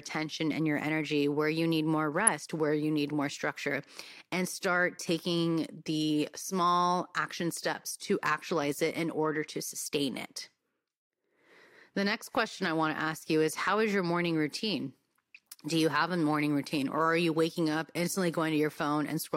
attention and your energy, where you need more rest, where you need more structure, and start taking the small action steps to actualize it in order to sustain it. The next question I want to ask you is How is your morning routine? Do you have a morning routine or are you waking up instantly going to your phone and scrolling